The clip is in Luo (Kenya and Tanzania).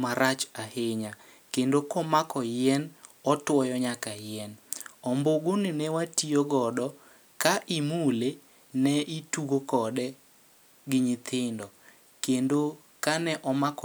ma rach ahinya, kendo komako yien otwoyo nyaka yien. Ombugu ni ne watiyo godo, ka imule ne itugo kode gi nyithindo. Kendo ka ne omako